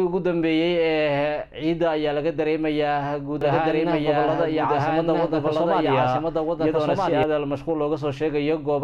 ugu dambeeyey ee ciidda ayaa laga dareemayaa guud ahaan gobolada iyo caasimadda waddanka soomaaliya iyadoona si adal mashquul looga soo sheegayo